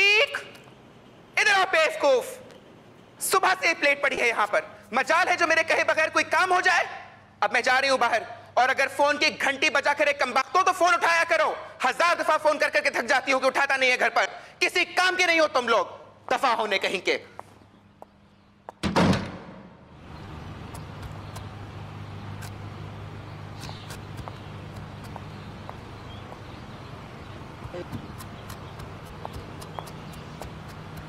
रफीक इधर आप बेवकूफ सुबह से प्लेट पड़ी है यहां पर मजाल है जो मेरे कहे बगैर कोई काम हो जाए अब मैं जा रही हूं बाहर और अगर फोन की घंटी बजा करे कम वक्तों तो फोन उठाया करो हजार दफा फोन कर करके थक जाती हो कि उठाता नहीं है घर पर किसी काम के नहीं हो तुम लोग दफा होने कहीं के